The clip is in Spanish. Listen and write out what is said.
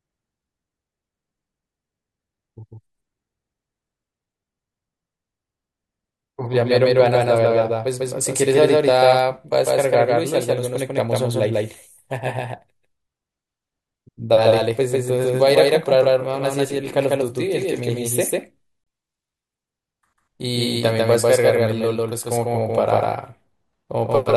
Uf, ya me dieron ganas, la verdad. Pues si quieres ahorita para descargarlo y si algo nos conectamos online. Dale, pues entonces voy a ir a comprar aún así el el Call of Duty, el que me dijiste, y, y también voy a descargarme el LOL, pues como, como para como pa- para